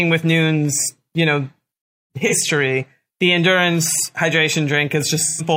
with Nuun's you know history. The endurance hydration drink is just simple,